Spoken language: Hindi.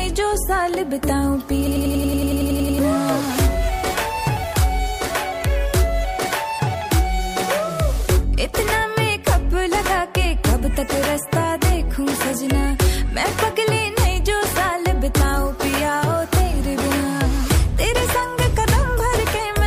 जो साल बिताऊं पियाओ बिना इतना कप लगा के कब तक रास्ता